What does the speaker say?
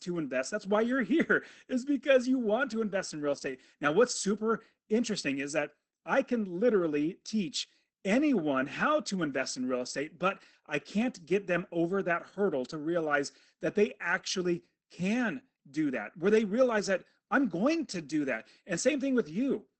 to invest. That's why you're here, is because you want to invest in real estate. Now, what's super interesting is that I can literally teach anyone how to invest in real estate, but I can't get them over that hurdle to realize that they actually can do that, where they realize that I'm going to do that. And same thing with you.